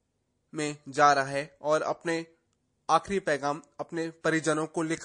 में जा रहा है और अपने आखिरी पैगाम अपने परिजनों को लिख